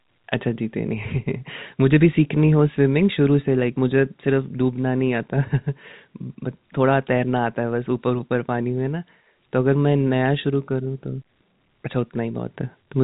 अच्छा जीते नहीं मुझे भी सीखनी हो स्विमिंग शुरू से लाइक मुझे सिर्फ डूबना नहीं आता बट थोड़ा तैरना आता है बस ऊपर-ऊपर पानी में ना, तो अगर मैं नया शुरू करूँ तो अच्छा उतना ही बहुत है। तो